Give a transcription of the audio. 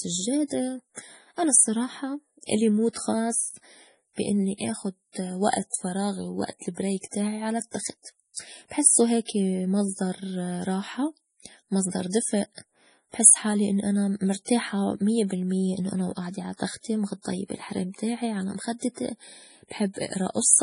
عالسجّادة؟ أنا الصّراحة إلي مود خاص بي إنّي آخُد وقت فراغي و وقت البريك تاعي على التّخت بحسّو هيكي مصدر راحة، مصدر دفئ، بحس حالي إنّي أنا مرتاحة ميّة بالميّة إنّو أنا وئاعدة عا تختي مغطّاية بالحرام تاعي على مخدّتي، بحب إئرا أصّه